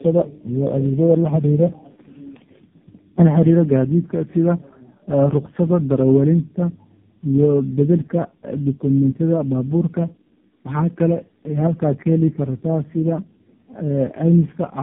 iyo adeegyada la xiriira gaadiidka sida ruqsadda darawalnimada iyo beddelka dukumentiyada baabuurta. Waxa kale oo halkaas laga heli karaa adeegyada caymiska